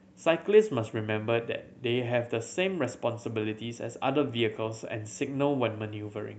cyclists must remember that they have the same responsibilities as other vehicles and signal when manoeuvring